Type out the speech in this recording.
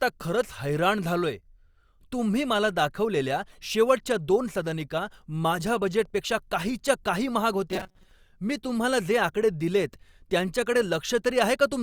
खरंच हैराण झालोय. तुम्ही मला दाखवलेल्या शेवटच्या दोन सदनिका माझ्या बजेटपेक्षा काहीच्या काही महाग होत्या. मी तुम्हाला जे आकडे दिलेत, त्यांच्याकडे लक्ष तरी आहे का